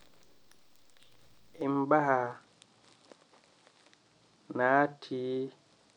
im'baa natii